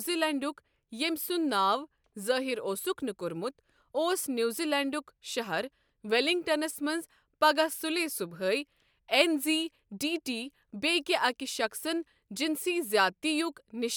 لینڈُک، ییٚمۍ سُنٛد ناو ظٲہِر اوسُکھ نہٕ کوٚرمُت، اوس نیوزی لینڈُک شہر ویلنگٹنَس منٛز پَگہہ صُلے صبحٲے این زِی ڈی ٹی بیٛکہِ أکۍ شخصَن جنسی زیٲدتی یُک